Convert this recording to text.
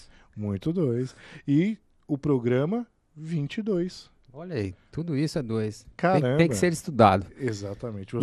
Muito 2. E o programa 22. Olha aí, tudo isso é dois. Caramba. Tem, tem que ser estudado. Exatamente. Você